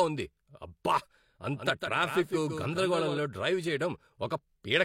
ఉంది, అబ్బా! అంత ట్రాఫిక్, గందరగోళంలో డ్రైవ్ చెయ్యడం ఒక పీడకలే!